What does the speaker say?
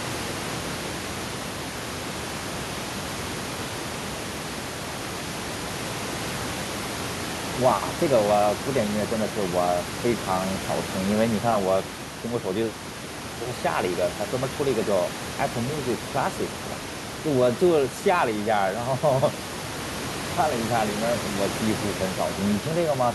哇，这个我古典音乐真的是我非常少听，因为你看我苹果手机都下了一个，它专门出了一个叫 Apple Music Classic 是吧？就我就下了一下，然后 看了一下里面儿我几乎很少听。你听这个吗？